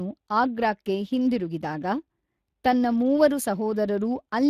ಆಗ್ರಾಕ್ಕೆ ಹಿಂದಿರುಗಿದಾಗ, ತನ್ನ ಮೂವರು ಸಹೋದರರೂ